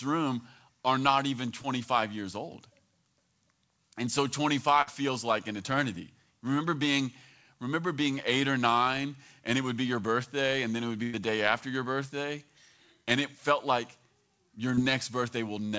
room are not even 25 years old. And so 25 feels like an eternity. Remember being remember being 8 or 9 and it would be your birthday and then it would be the day after your birthday and it felt like your next birthday will never